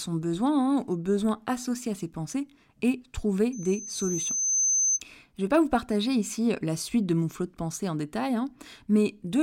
son besoin, hein, aux besoins associés à ses pensées, et trouver des solutions. Je ne vais pas vous partager ici euh, la suite de mon flot de pensée en détail, hein, mais de